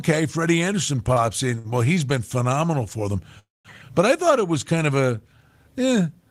okay, Freddie Andersen pops in. Well, he's been phenomenal for them. But I thought it was kind of a eh,